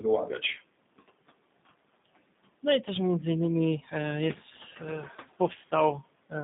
wyławiać. No i też między innymi e, jest, e, powstał e,